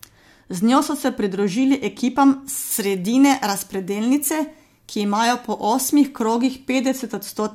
Z njo so se pridružili ekipam s sredine razpredelnice, ki imajo po osmih krogih petdesetodstotni